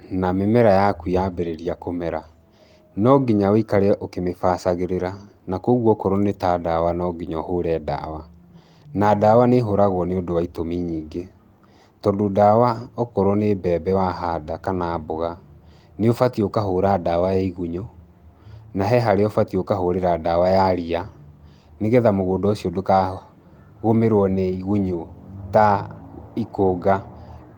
na mĩmera yaku yambĩrĩria kũmera, no nginya woikare ũkĩmĩbacagĩrĩra. Na koguo okorwo nĩ ta ndawa no nginya ũhũre ndawa. Na ndawa nĩ ĩhũragwo nĩ ũndũ wa itũmi nyingĩ, tondũ ndawa okorwo nĩ mbembe wahanda, kana mboga, nĩ ũbatiĩ ũkahũra ndawa ya igunyũ, na he harĩa ũbatiĩ ũkahũrĩra ndawa ya ria, nĩgetha mũgũnda ũcio ndũkagũmĩrwo nĩ igunyũ ta ikũnga,